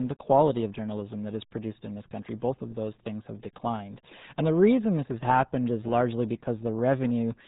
and the quality of journalism that is produced in this country. Both of those things have declined. And the reason this has happened is largely because the revenue